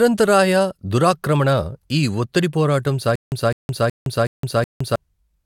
నిరంతరాయ దురాక్రమణ ఈ ఒత్తిడిపోరాటం